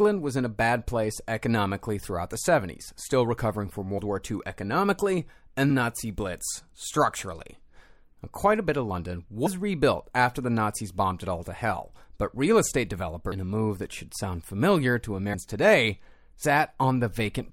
was in a bad place economically throughout the 70s, still recovering from World War II economically and Nazi Blitz structurally. quite a bit of London was rebuilt after the Nazis bombed it all to hell, but real estate developers, in a move that should sound familiar to Americans today, sat on the vacant